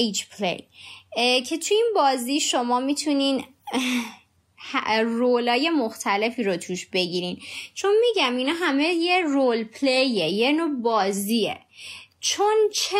Play که توی این بازی شما میتونین رولای مختلفی رو توش بگیرین چون میگم اینا همه یه رول پلیه یه نوع بازیه چون